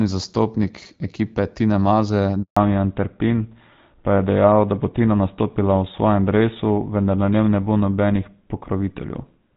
zastopnik ekipe Tine Maze Damijan Terpin pa je dejal, da bo Tina nastopila v svojem dresu, vendar na njem ne bo nobenih pokroviteljev.